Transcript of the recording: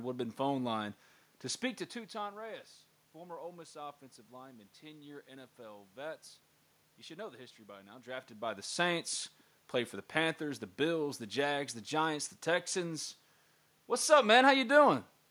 Woodmen phone line to speak to Tutan Reyes, former Ole Miss offensive lineman, 10 year NFL vet. You should know the history by now. Drafted by the Saints, played for the Panthers, the Bills, the Jags, the Giants, the Texans. What's up, man? How you doing?